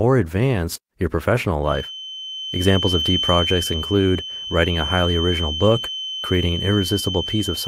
or advance your professional life. Examples of deep projects include writing a highly original book, creating an irresistible piece of software,